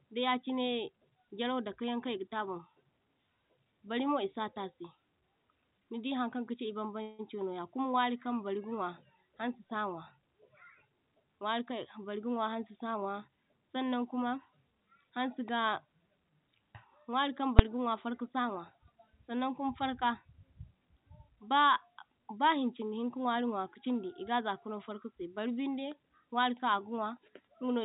dayachine jarau dakayaŋ kaŋ iga tay aboŋ, bari mo isa tase, nidi hankaŋ kachi I bambaŋcho no ya. Kuma nwari kan bari ga nwa hansi sa nwa nwari kan bari ga nwa hansi sa nwa, sannan kuma hansi ga nwari kan bari ga nwa farka sa nwa, sannaŋ kuma farka ba hinchiŋ gi hinka nwari nwa ka chindi iga zakano farka sey, bari biŋde nwari kan aga nwa inga no